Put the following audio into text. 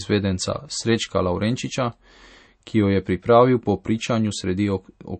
izvedenca Srečka Lavrenčiča, ki jo je pripravil po pričanju sredi